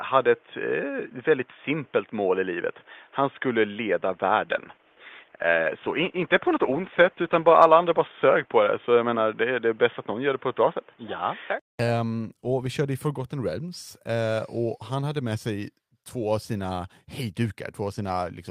hade ett eh, väldigt simpelt mål i livet. Han skulle leda världen. Eh, så in, inte på något ont sätt, utan bara alla andra bara sög på det, så jag menar, det, det är bäst att någon gör det på ett bra sätt. Ja. Um, och vi körde i Forgotten Realms, uh, och han hade med sig två av sina hejdukar, två av sina liksom,